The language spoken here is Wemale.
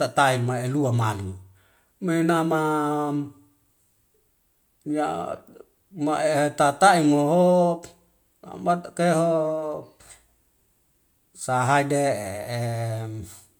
tai maelua mali, menama maehe tata'imo'o mat keho sahaide'e.